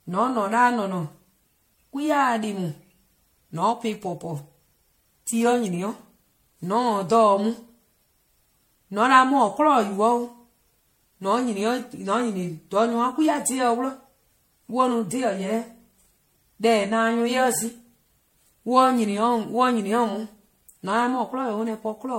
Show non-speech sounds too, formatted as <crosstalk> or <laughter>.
:po :pooo: :mor ti nyni 'o :mor :on taa dha mu :mor :on 'da 'mor 'kwi'nehbo:-yu 'o <hesitation> :mor :on nyni 'o :dha nyor+-a 'kwi-a dhe-a dih an mu 'zorn 'si-: 'de deh :eh na-dih-a nyor+ eh 'ye zi, <hesitation> :mor on 'nyni-dih on, :mor :on 'da 'mor 'kwi'nehbo:yu: 'o, :yee' on 'da po 'kwi'nehbo: